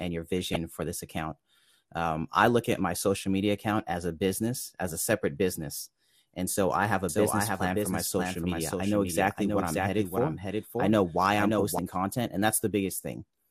and your vision for this account um, i look at my social media account as a business as a separate business and so i have a business plan for my social media i know exactly what i'm headed for i know why i'm posting content and that's the biggest thing